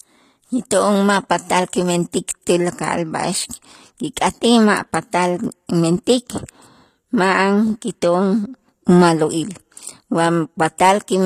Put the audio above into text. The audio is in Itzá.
Into'on ma' patal kimentik tulakal b'a'ax kik'atij ma' patal inmentik ma'an kito'on ma'lo'il wa patal